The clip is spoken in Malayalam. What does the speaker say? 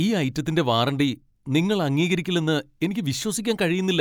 ഈ ഐറ്റത്തിന്റെ വാറണ്ടി നിങ്ങൾ അംഗീകരിക്കില്ലെന്ന് എനിക്ക് വിശ്വസിക്കാൻ കഴിയുന്നില്ല.